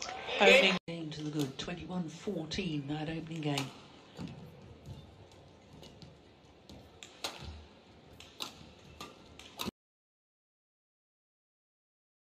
opening game to the good. 21-14 that opening game.